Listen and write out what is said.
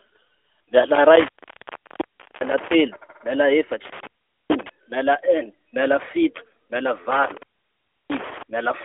Miala telo, miala efatsy, miala eny, miala fito, miala miala